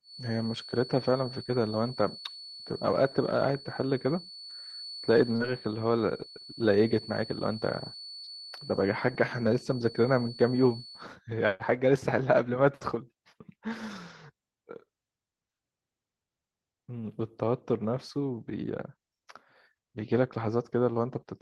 هي مشكلتها فعلا في كده اللي هو انت تبقى اوقات تبقى قاعد تحل كده تلاقي دماغك اللي هو لا- ليجت معاك اللي هو انت ده بقى يا حاجه احنا لسه مذاكرينها من كام يوم يا حاجه لسه حلها قبل ما ادخل مم، والتوتر نفسه بي... بيجيلك لحظات كده اللي هو انت